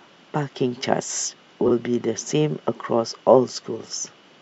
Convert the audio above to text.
parking charges will be the same across all schools